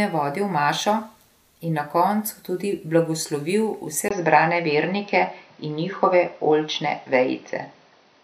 vodil mašo in na koncu tudi blagoslovil vse zbrane vernike in njihove oljčne vejice.